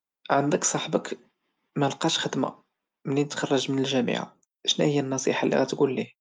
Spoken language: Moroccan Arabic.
عندك صاحبك ملقاش خدمة، بعد ما تخرج من الجامعة، شناهيا النصيحة اللي غادي تقول ليه؟